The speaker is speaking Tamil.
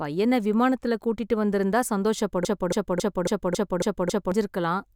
பையன விமானத்துல கூட்டிட்டு வந்துருந்தா சந்தோஷப் செஞ்சுருக்கலாம்.